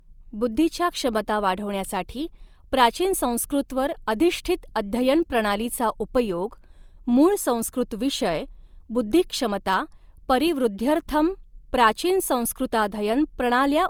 बुद्धीच्या क्षमता वाढविण्यासाठी प्राचीन संस्कृतवर अधिष्ठित अध्ययन प्रणालीचा उपयोग, मूळ संस्कृत विषयः बुद्धिक्षमता परिवृद्ध्यर्थम् प्राचीनसंस्कृताधयन प्रणाल्या